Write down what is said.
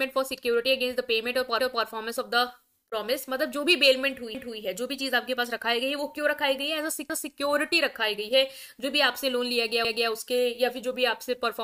for security against the payment और performance of the promise मतलब जो भी बेलमेंट हुई है जो भी चीज़ आपके पास रखाई गई है वो क्यों रखाई गई है एज अ सिक्योरिटी रखाई गई है जो भी आपसे लोन लिया गया उसके या फिर जो भी आपसे परफॉर्मेंस